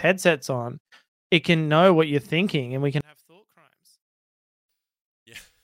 headsets on, it can know what you're thinking and we can have thought crimes. Yeah,